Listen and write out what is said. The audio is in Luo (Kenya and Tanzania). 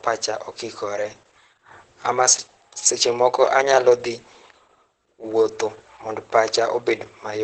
pacha okikore. Ama seche moko anyalo dhi wuotho mondo pacha obed mayot.